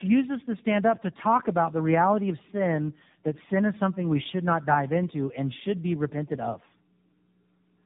refuses to stand up to talk about the reality of sin, that sin is something we should not dive into and should be repented of